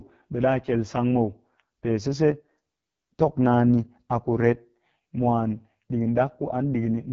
ɓe ɗa kyel sang muw. Pe sise tok naan ni, a kuret mwan ɗigin dak ku an ɗigin